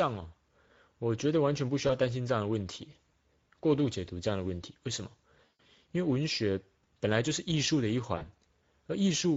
上哦，我觉得完全不需担心这样的问题，过度解读这样的问题。为什么？因为文学本来就是艺术的一环，而艺术